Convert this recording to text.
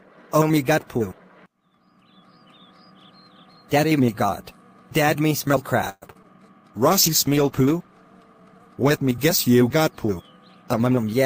Oh me poo. Daddy me got. Dad me smell crap. Rossi smell poo? Let me guess you got poo. Um um um